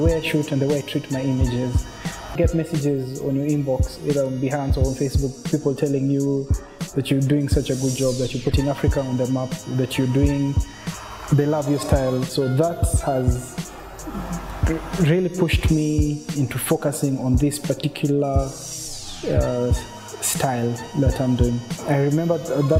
way I shoot and the way I treat my images get messages on your inbox either on Behance or on Facebook people telling you that you're doing such a good job, that you're putting Africa on the map, that you're doing, they love your style. So that has really pushed me into focusing on this particular uh, style that I'm doing. I remember at that